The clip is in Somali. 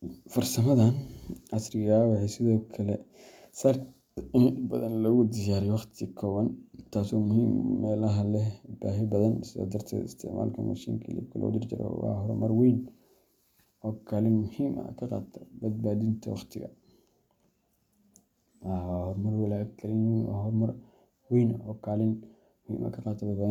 Farsamadan casriga ah waxay sidoo kale sahlaysaa in hilib badan lagu diyaariyo waqti kooban, taasoo muhiim u ah meelaha leh baahi badan. Sidaas darteed, isticmaalka mashiinka hilibka lagu jarjaro waa horumar weyn oo kaalin muhiim ah ka qaata badbaadinta